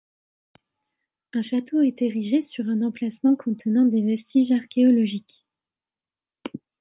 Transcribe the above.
Un château est érigé sur un emplacement contenant des vestiges archéologiques.